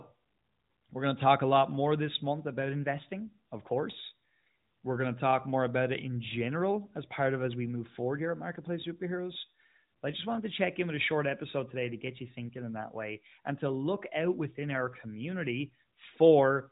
we're going to talk a lot more this month about investing, of course. We're going to talk more about it in general as part of as we move forward here at Marketplace Superheroes. But I just wanted to check in with a short episode today to get you thinking in that way and to look out within our community for